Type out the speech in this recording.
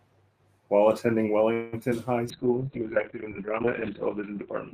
While attending Wellington High School he was active in the drama and television departments.